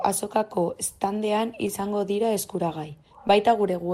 Azokako standean izango dira eskuragai, baita gure